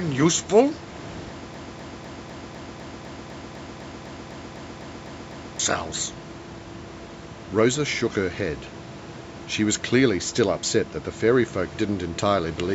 in useful. ourselves. Rosa shook her head. She was clearly still upset that the fairy folk didn't entirely believe